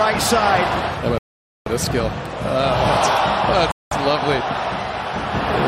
right side. How oh, about this skill? Oh, that's, oh, that's lovely.